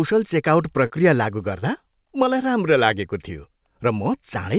कुशल checkout प्रक्रिया लागु गर्दा म राम्रो लागेको थियो, र म चाँडै